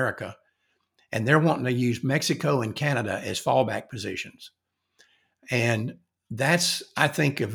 America and they're wanting to use Mexico and Canada as fallback positions. And that's, I think, a